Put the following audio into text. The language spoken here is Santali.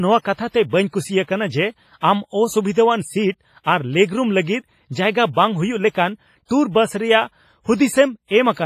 ᱱᱚᱣᱟ ᱠᱟᱛᱷᱟ ᱛᱮ ᱵᱟᱹᱧ ᱠᱩᱥᱤ ᱟᱠᱟᱱᱟ ᱡᱮ ᱟᱢ ᱚᱥᱩᱵᱤᱫᱟᱣᱟᱱ ᱥᱤᱴ ᱟᱨ ᱞᱮᱜᱽᱨᱩᱢ ᱞᱟᱹᱜᱤᱫᱽ ᱡᱟᱭᱜᱟ ᱵᱟᱝ ᱦᱩᱭᱩᱜ ᱞᱮᱠᱟᱱ ᱴᱩᱨ ᱵᱟᱥ ᱨᱮᱭᱟᱜ ᱦᱩᱫᱤᱥᱮᱢ ᱮᱢ